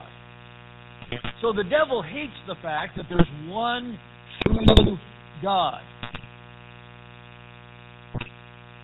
So the devil hates the fact that there's one true God.